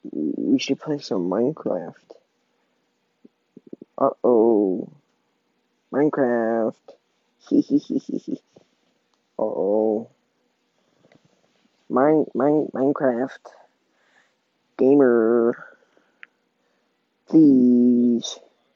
we should play some Minecraft. Uh oh. Minecraft. uh oh. Mine, mine, Minecraft. Gamer. Please.